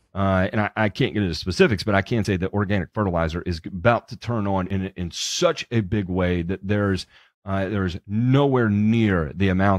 uh, and I, I, can't get into specifics, but I can say that organic fertilizer is about to turn on in in such a big way that there's uh, there's nowhere near the amount